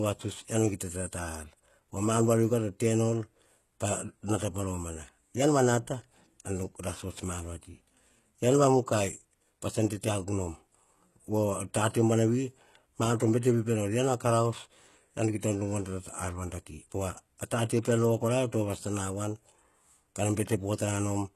vavatuts, ean tsa kita ta, ta ar. Pova ma ar buar veri to tenor pa nata pa romana. Ean va nata, ean tsa ras vots ma ar vati, ean va mukai a tsan tete akuk nom. Pova tete buanavi, ma ar to bete pip enor. Eam va karaus ean to kita gono nom ta ar vati. Pova tate rova pean to vava sata na voan. Kon bete potana nom,